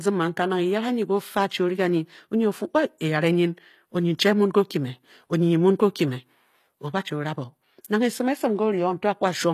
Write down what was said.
zim kangkang nang eyare anyi nke o-fe achi o-ri ganyi, o-nyid o-fu e ey, eyare nyin, onyicheng mun o-kìmè, o-o ba chi o-rabo, nang esim esim nke